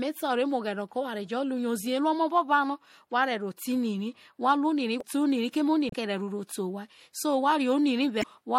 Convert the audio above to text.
emeya wha reho ero te oni rai wha rue